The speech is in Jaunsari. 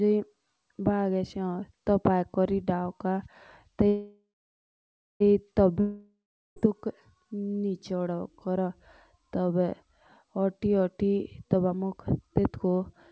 खदोक